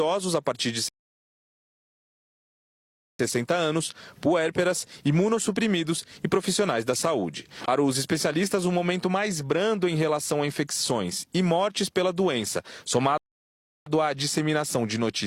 idosos a partir de 60 anos, puérperas, imunossuprimidos e profissionais da saúde. Para os especialistas, o um momento mais brando em relação a infecções infecções e mortes pela doença, somado à disseminação de